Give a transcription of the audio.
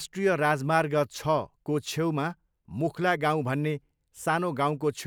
राष्ट्रिय राजमार्ग छको छेउमा मुख्ला गाउँ भन्ने सानो गाउँको